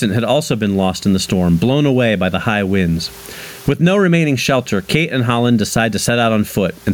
had also been lost in the storm, blown away by the high winds. With no remaining shelter, Kate and Holland decide to set out on foot and